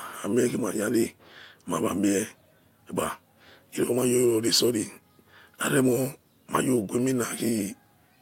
anie khima yare mayamire kpa iromayoreso ni aremokhimayogha